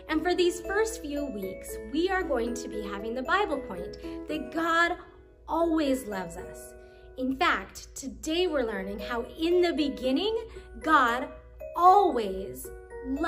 And for these first few weeks, we are going to be having the Bible point that God always loves us. In fact, today we're learning how in the beginning, God always